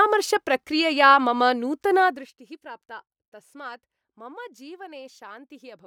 परामर्शप्रक्रियया मम नूतना दृष्टिः प्राप्ता। तस्मात् मम जीवने शान्तिः अभवत् ।